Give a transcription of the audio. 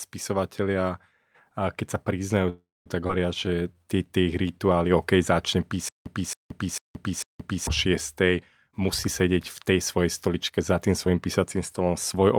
spisovatelia keď sa priznajú, tak hovoria, že tie, tie rituály, OK, začne písať o 6 musí sedieť v tej svojej stoličke za tým svojim písacím stolom svoj